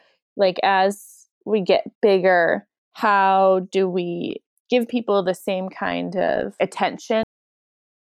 like as we get bigger, how do we give people the same kind of attention?